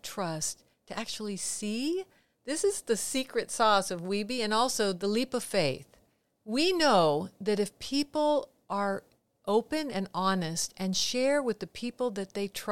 trust to actually see? This is the secret sauce of WeBe and also the leap of faith. We know that if people are open and honest and share with the people that they